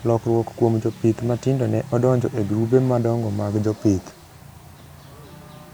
lokruok kuom jopith matindo ne odonjo e grube madongo mag jopith.